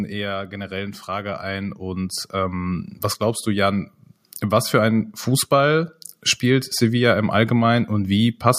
eher generellen Frage ein. Und ähm, was glaubst du, Jan, was für ein Fußball spielt Sevilla im Allgemeinen und wie passt